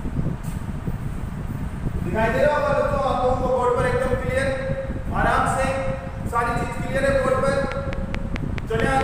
दिखाई दे रहा